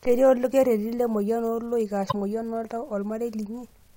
Ketii olkereti lemoyian ooloik aashu emoyian oltau olmarei linyi?